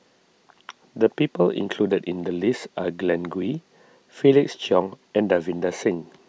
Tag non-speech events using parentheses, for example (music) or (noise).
(noise) the people included in the list are Glen Goei Felix Cheong and Davinder Singh